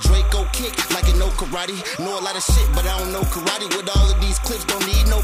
Draco kick like an no karate. Know a lot of shit, but I don't know karate. With all of these clips, don't need no